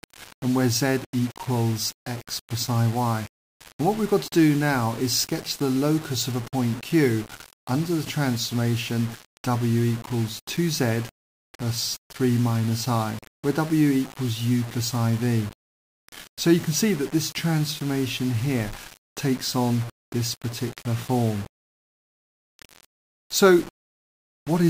and where Z equals X plus IY. And what we've got to do now is sketch the locus of a point Q under the transformation W equals 2Z plus 3 minus i, where w equals u plus iv. So you can see that this transformation here takes on this particular form. So what